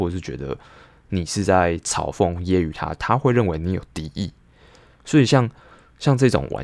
或者是觉得你是在嘲讽揶揄他，他会认为你有敌意。所以像像这种玩